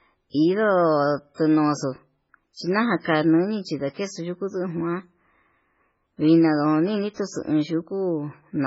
indó tunuxu chinaja nuni kendakexu yuku ndujuan vna nduu nini tuu yuku